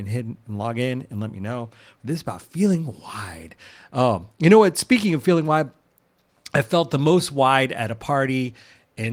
and hit and log in and let me know. This is about feeling wide. Um, you know what? Speaking of feeling wide, I felt the most wide at a party in